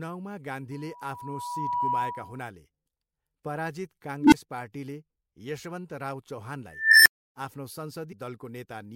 चुनाउमा गान्धीले आफ्नो सिट गुमाएका हुनाले, पराजित काङ्ग्रेस पार्टीले यशवन्तराव चौहानलाई आफ्नो संसदीय दलको नेता